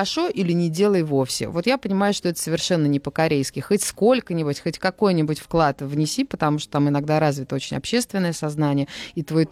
хорошо, или не делай вовсе. Вот я понимаю, что это совершенно не по-корейски. Хоть сколько-нибудь, хоть какой-нибудь вклад внеси, потому что там иногда развито очень общественное сознание, и твой